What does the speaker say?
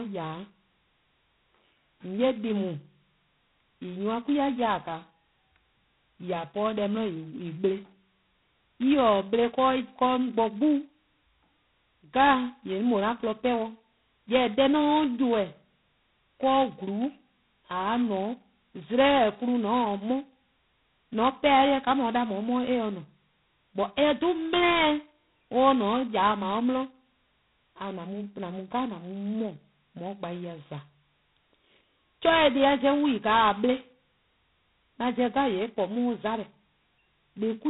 yard, :on 'ye deh+ :daa nyor+-a 'kwi-a ya-dih-a :naa :en 'a po-a 'de deh 'di :en 'ble-a, :mor en :taa 'ble 'de 'on bo 'gbu 'deh 'jeh :yee' 'mor :mlor 'an :porluh 'pehn-dih. Jorwor: deh 'on se-a :ybeh 'de :gluun, :mor a :ne 'de zleh :taa klu :mor :on :taa 'mo. :mor 'pehn-dih :ka :on 'ye-a 'da 'de :on 'ye-a 'mo ka se :ne. but :mor eh 'dhu dele-eh' eh :ne 'de yard :dao' 'di, :yee' :an mu 'mo-' deh 'jeh :on 'ye gben ya :za: 'chore deh+-a 'jeh :mo r on taa-ih ble, :yee' 'an 'jeh eh po 'on 'mona:. Deh+